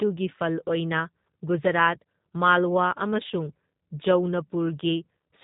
ꯃꯗꯨꯒꯤ ꯐꯜ ꯑꯣꯏꯅ ꯒꯨꯖꯔꯥꯠ, ꯃꯥꯜꯋꯥ ꯑꯃꯁꯨꯡ ꯖꯧꯅꯄꯨꯔꯒꯤ